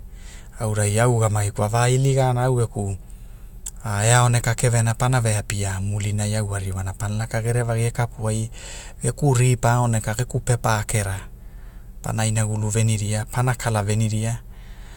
aurai au ugamagiku a vailigana au geku, a e aoneka kerena pana ve apia mulinai au a ririwana pana laka gerevagi e kapu ai, geku ripa aoneka geku pepa- kera, pana inagulu veniria pana kala veniria,